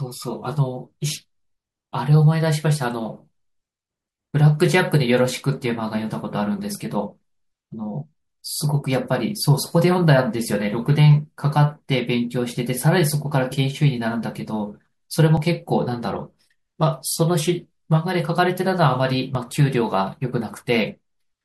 うそう。あの、医師あれを思い出しました。あの、ブラックジャックでよろしくっていう漫画読んだことあるんですけど、あの、すごくやっぱり、そう、そこで読んだんですよね。6年かかって勉強してて、さらにそこから研修医になるんだけど、それも結構、なんだろう。まあ、そのし、漫画で書かれてたのはあまり、まあ、給料が良くなくて、